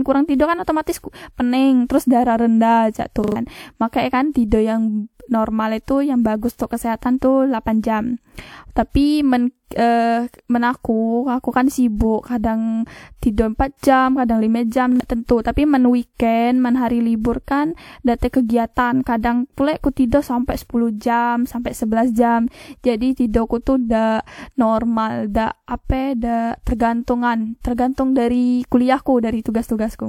tido kan otomatis peneng teros darah rendah cak tu kan makek e kan tido yang normal e tu yang bagus ontok kesehatan tu lapan jam tapi men e men aku aku kan sibok kadang tido pat jam kadang lime jam dak tentu tapi men weekend men hari libor kan dak tek kegiatan kadang pulek ku tido sampek sepuluh jam sampek sebelas jam jadi tidoku tu dak normal dak ape dak tergantongan tergantong dari kuliah ku dari tugas tugasku